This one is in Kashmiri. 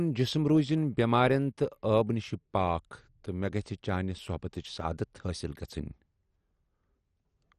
جسم روٗزِن بٮ۪مارٮ۪ن تہٕ عٲب نِش پاک تہٕ مےٚ گژھ چانہِ صحبتٕچہِ سعادت حٲصِل گژھٕنۍ ۔